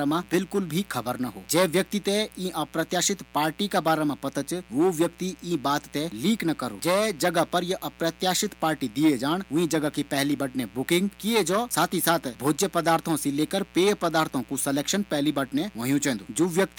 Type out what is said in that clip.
मा बिल्कुल भी खबर ना हो। और जै थें यीं पार्टी का बाराम पता च वू हीं खबर थें लीक ना करो। और जीं जगह पर या पार्टी दिए जाणी च वीं जगह की पैली से बुकिंग करै जौ। और भोज्य पदार्थ और पेय पदार्थों कू सलेक्शन पेली बीटी होंयु चैन्दु। और